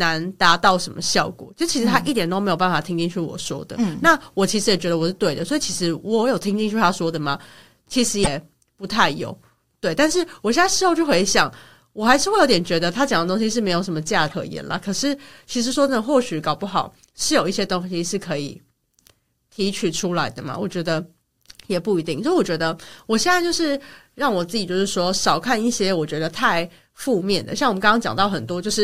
难达到什么效果。就其实他一点都没有办法听进去我说的。嗯。那我其实也觉得我是对的，所以其实我有听进去他说的吗？其实也不太有。对。但是我现在事后就回想。我还是会有点觉得他讲的东西是没有什么价可言啦。可是其实说真的，或许搞不好是有一些东西是可以提取出来的嘛？我觉得也不一定。就我觉得我现在就是让我自己就是说少看一些我觉得太负面的，像我们刚刚讲到很多，就是